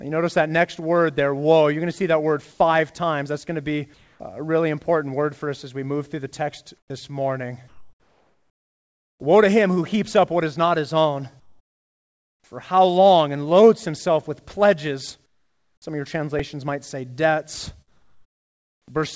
you notice that next word there, woe. You're going to see that word five times. That's going to be a really important word for us as we move through the text this morning. Woe to him who heaps up what is not his own. For how long? And loads himself with pledges. Some of your translations might say debts. Verse